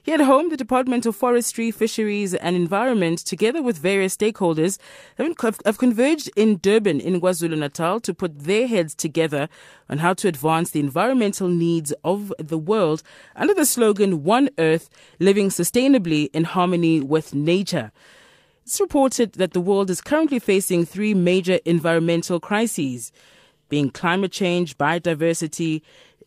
Here at home, the Department of Forestry, Fisheries and Environment, together with various stakeholders, have converged in Durban, in KwaZulu Natal, to put their heads together on how to advance the environmental needs of the world under the slogan One Earth, living sustainably in harmony with nature. It's reported that the world is currently facing three major environmental crises being climate change, biodiversity,